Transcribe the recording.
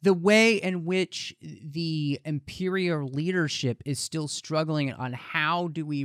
the way in which the imperial leadership is still struggling on how do we